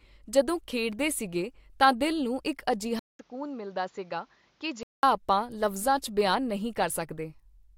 ਜਦੋਂ ਖੇਡਦੇ ਸੀਗੇ ਤਾਂ ਦਿਲ ਨੂੰ ਇੱਕ ਅਜਿਹਾ ਸਕੂਨ ਮਿਲਦਾ ਸੀਗਾ ਕੀ ਜਿਹੜਾ ਆਪਾਂ ਲਫ਼ਜਾਂ 'ਚ ਬਿਆਨ ਨਹੀਂ ਕਰ ਸਕਦੇ